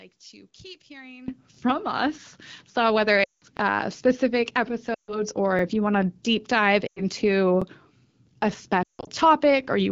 like to keep hearing from us. So, whether it's uh, specific episodes or if you want to deep dive into a special topic or you